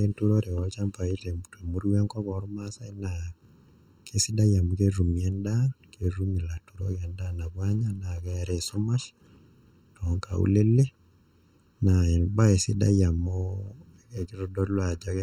enturore olchambai temurua enkop ormaasai naa kesidai amu ketumi endaa ketum ilaturok endaa napuo aanya tenaa keeta esumash toonkaulele naa embaye sidai amu ekitodolu ajo